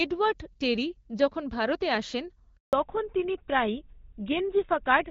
Edward Terry যখন ভারতে আসেন, তখন তিনি প্রায়ই গেঞ্জিফা কার্ড